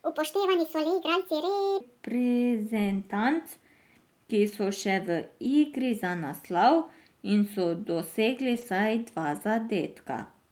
Upoštevani so le igralci reprezentanc, ki so še v igri za naslov, in so dosegli vsaj dva zadetka.